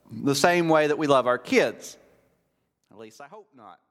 the same way that we love our kids. At least I hope not.